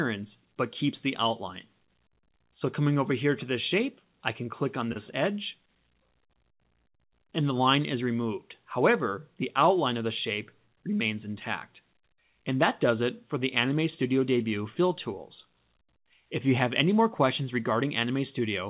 appearance but keeps the outline. So coming over here to this shape, I can click on this edge and the line is removed. However, the outline of the shape remains intact. And that does it for the Anime Studio Debut fill tools. If you have any more questions regarding Anime Studio,